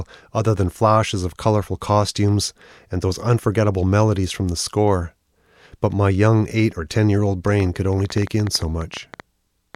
other than flashes of colorful costumes and those unforgettable melodies from the score, but my young eight or ten year old brain could only take in so much.